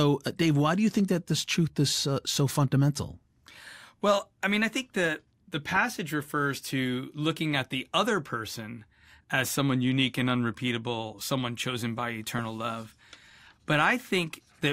uh, Dave, why do you think that this truth is uh, so fundamental? Well, I mean, I think that the passage refers to looking at the other person as someone unique and unrepeatable, someone chosen by eternal love. But I think that